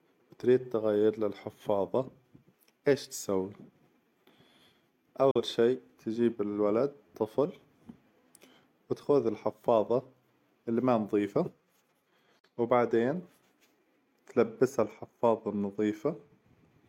تريد تغيير له الحفاظة إيش تسوي؟ أول شي تجيب الولد الطفل وتاخذ الحفاظة إللي ما نظيفة، وبعدين تلبسه الحفاظة النظيفة